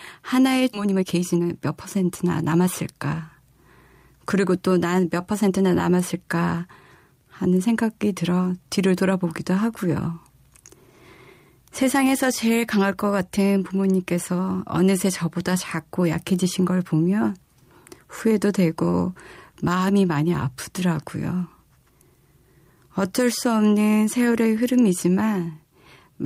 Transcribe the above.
하나의 부모님의 게이지는 몇 퍼센트나 남았을까? 그리고 또 난 몇 퍼센트나 남았을까? 하는 생각이 들어 뒤를 돌아보기도 하고요. 세상에서 제일 강할 것 같은 부모님께서 어느새 저보다 작고 약해지신 걸 보면 후회도 되고 마음이 많이 아프더라고요. 어쩔 수 없는 세월의 흐름이지만